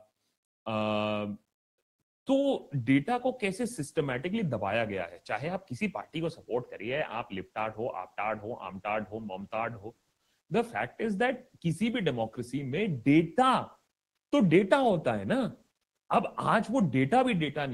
तो डेटा को कैसे सिस्टमैटिकली दबाया गया है चाहे आप किसी पार्टी को सपोर्ट करिए आप लिप्टार्ड हो आपटाड हो आमटाड हो ममताड हो द फैक्ट इज दैट किसी भी डेमोक्रेसी में डेटा तो डेटा होता है ना अब आज वो डेटा भी डेटा